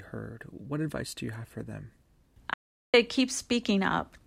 heard? What advice do you have for them? I say keep speaking up.